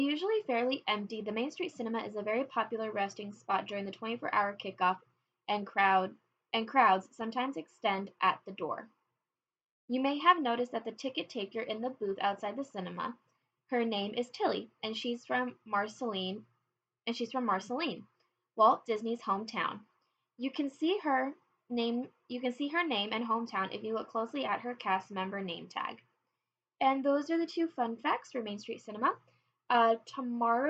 usually fairly empty, the Main Street Cinema is a very popular resting spot during the 24-hour kickoff and crowd and crowds sometimes extend at the door. You may have noticed that the ticket taker in the booth outside the cinema, her name is Tilly, and she's from Marceline, and she's from Marceline, Walt Disney's hometown. You can see her name you can see her name and hometown if you look closely at her cast member name tag. And those are the two fun facts for Main Street Cinema. Uh, tomorrow,